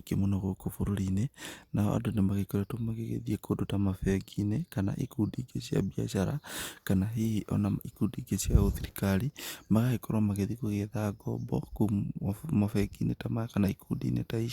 maingĩ mũno gũkũ bũrũri-inĩ na o andũ nĩmagĩkoretwo magĩthiĩ kũndũ ta mabengi-inĩ kana ikundi cia biacara kana hihi o na ikundi ĩngĩ cia ũthirikari, magagĩkorwo magĩthiĩ gũgĩetha ngombo kũu mabengi-inĩ ta maya kana ikundi ta